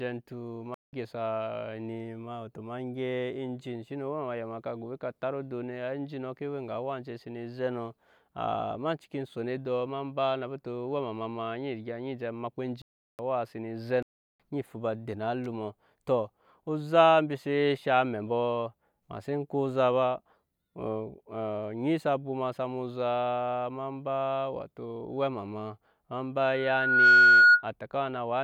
jentu ma gyɛsa ni wato gyɛp engine shi ne owɛma aya ma ka ovɛ tat odo na ai engineɔ we eŋge awa enje senee zɛ nɔ a ma ciki son edɔɔ ma ba na bete owɛma ma maa ni rigaya je makpa enginɔ awa sene zɛ eni fu ba den alum tɔ ozaa mbi se shaŋ amɛ mbɔ ema xsen ko oza ba onyi sa bwomasa ma ozaa ma ba wato owɛma ma ema ba ya ni a tɛka ma na waa